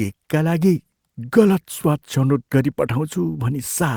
केकका लागि गलत स्वाद छनोट गरिपठाउँछु भनी साह्रै